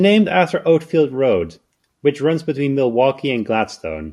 named after Oatfield Road, which runs between Milwaukie and Gladstone.